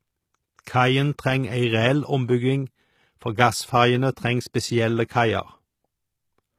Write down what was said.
Kaien treng ei reell ombygging, for gassferjene treng spesielle kaiar.